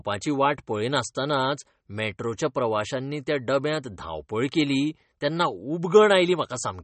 देंवपाची वाट पळयनासतनाच मेट्रोच्या प्रवाश्यांनी त्या डब्यांत धांवपळ केली तेन्ना उबगण आयली म्हाका सामकी.